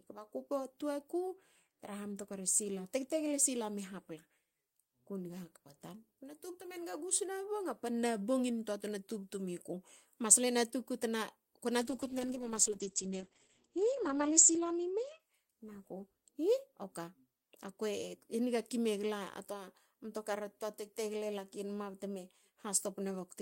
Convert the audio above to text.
kba ku- ku a toa ku traha mtokar e sila. e tegtegle silami hapla. Ku niga hakpa tan an tubtu menga gusna bong. a panna bong intoa tna tubtu miku. Masla ero kukun toa. kona tuku tna nigi ba masla te tsineri,"i mama. le sila mime?". naku,"i oka. akue niga ki megma a tua mtokar. tua teg tegle ela kinma bte hastop ne bte